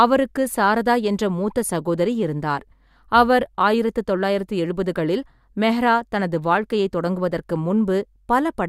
அவருக்கு சாரதா என்ற மூத்த சகோதரி இருந்தார், அவர் ஆயிரத்து தொள்ளாயிரத்து எழுபதுகளில் மெஹ்ரா தனது வாழ்க்கையைத் தொடங்குவதற்கு முன்பு பல